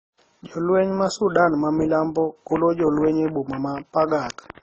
Jolweniy mag Sudan ma milambo golo jolweniy eboma mar Pagak